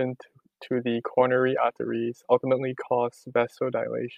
to the coronary arteries ultimately causes vasodilation.